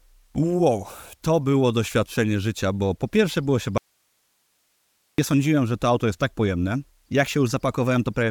wow, to było doświadczenie życia, bo po pierwsze było się bardzo Nie sądziłem, że to auto jest tak pojemne. Jak się już zapakowałem, to prawie